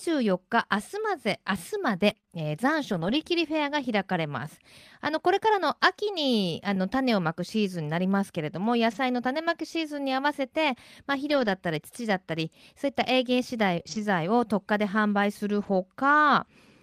24日明日まで明日まで、えー、残暑乗り切りフェアが開かれますあのこれからの秋にあの種をまくシーズンになりますけれども野菜の種まきシーズンに合わせて、まあ、肥料だったり土だったりそういった営芸資材資材を特価で販売するほか、